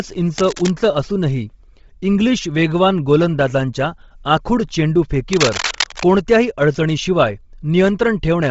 inch उंच असूनही, English वेगवान गोलंदाजांच्या आखूड चेंडूफेकीवर कोणत्याही अडचणीशिवाय नियंत्रण ठेवण्यास